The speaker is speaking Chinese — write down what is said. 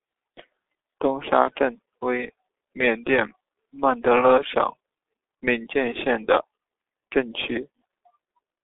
东沙镇为缅甸曼德勒省敏建县的镇区。